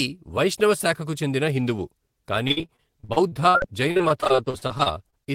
వైష్ణవ శాఖకు చెందిన హిందువు, కాని బౌద్ధ, జైనమతాలతో సహా